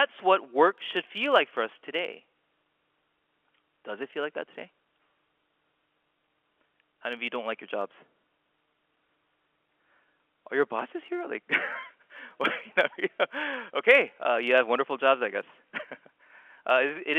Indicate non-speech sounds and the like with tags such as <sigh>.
That's what work should feel like for us today. Does it feel like that today? How many of you don't like your jobs? oh, your boss is here? Like, <laughs> okay, uh, you have wonderful jobs, I guess. <laughs> uh, it